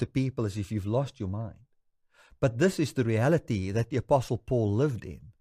to people as if you've lost your mind. But this is the reality that the Apostle Paul lived in.